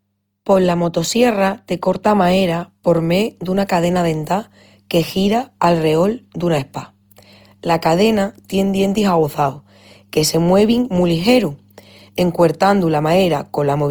Pos la motosierra te corta maera por mé duna cadena dentá que gira alreol duna espá. La cadena tien dientis aguzaus que se muevin mu ligeru, en cuertandu la maera cola